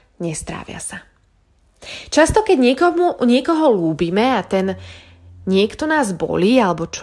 nestrávia sa. Často, keď niekomu, niekoho lúbime a ten niekto nás bolí alebo